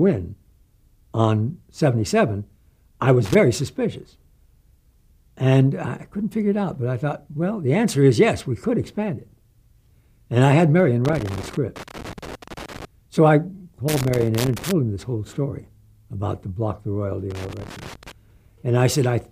win on 77, I was very suspicious. And I couldn't figure it out, but I thought, well, the answer is yes, we could expand it. And I had Marion writing the script. So I called Marion and told him this whole story about the block, the royalty, and all the rest of it. And I said, I